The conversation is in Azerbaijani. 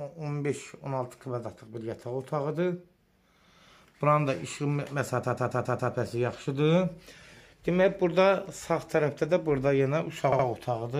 15-16 kvadratlıq bir yataq otağıdır. Buranın da işıq məsafəsi yaxşıdır. Demək, burada sağ tərəfdə də burada yenə uşaq otağıdır.